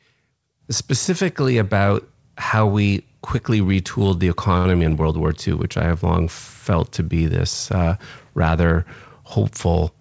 specifically about how we quickly retooled the economy in World War II, which I have long felt to be this uh, rather hopeful